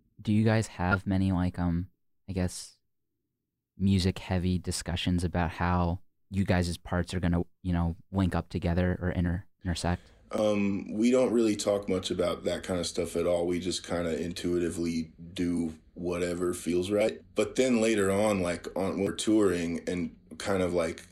Do you guys have many like um I guess music heavy discussions about how you guys' parts are gonna you know link up together or inter intersect? Um, we don't really talk much about that kind of stuff at all. We just kind of intuitively do whatever feels right. But then later on, like on when we're touring and kind of like